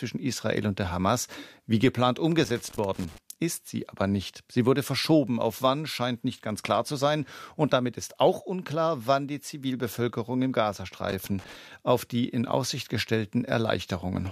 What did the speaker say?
zwischen Israel und der Hamas, wie geplant umgesetzt worden. Ist sie aber nicht. Sie wurde verschoben. Auf wann scheint nicht ganz klar zu sein. Und damit ist auch unklar, wann die Zivilbevölkerung im Gazastreifen auf die in Aussicht gestellten Erleichterungen